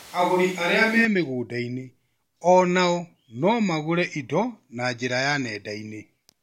Agũri arĩa me mĩgũnda-inĩ onao no magũre indo na njĩra ya nenda-inĩ